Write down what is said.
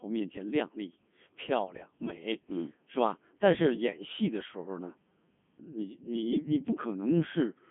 面前靓丽、漂亮、美，嗯，是吧？但是演戏的时候呢？你你你不可能是